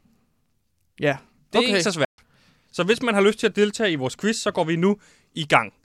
Ja, Det okay. er ikke så svært. Så hvis man har lyst til at deltage i vores quiz, så går vi nu i gang.